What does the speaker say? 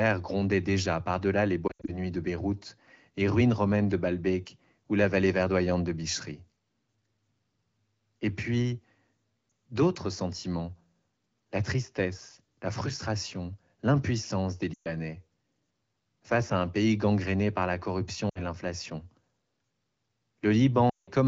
grondait déjà par-delà les boîtes de nuit de Beyrouth, les ruines romaines de Balbec ou la vallée verdoyante de Bichri. Et puis, d'autres sentiments, la tristesse, la frustration, l'impuissance des Libanais, face à un pays gangréné par la corruption l'inflation. Le Liban comme